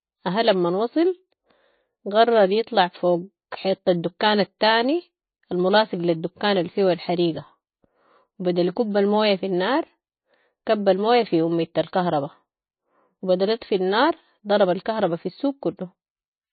اها لما وصل قرر يطلع فوق حيطة الدكان الثاني الملاصق للدكان الفيو الحريقة وبدل يكب الموية في النار كب الموية في امية الكهرباء وبدل يطفي النار ضرب الكهرباء في السوق كلو.